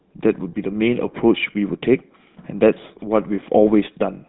that would be the main approach we would take and that's what we've always done